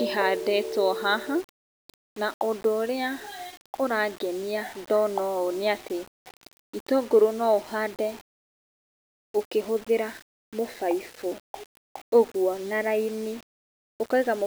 cihandĩtwo haha na ũndũ ũrĩa ũrangenia ndona ũũ nĩ atĩ itũngũrũ no ũhande ũkĩhũthĩra mũbaibũ ũguo na raini. Ũkaiga